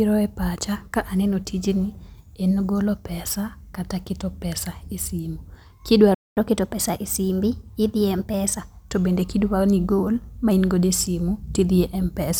biro epacha ka aneno tijni en golo pesa kata keto pesa esimu. Kidwaro keto pesa esimbi, idhi e m-pesa. To bende kidwa nigol ma in godo e simu tidhi e m-pesa,